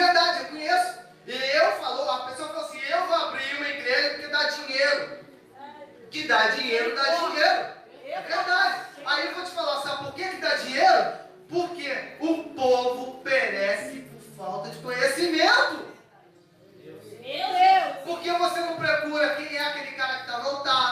verdade, eu conheço. E eu falou, a pessoa falou assim, eu vou abrir uma igreja porque dá dinheiro. Que dá dinheiro, dá dinheiro. É verdade. Aí eu vou te falar, sabe por que, dá dinheiro? Porque o povo perece por falta de conhecimento. Meu Deus! Porque você não procura quem é aquele cara que está voltado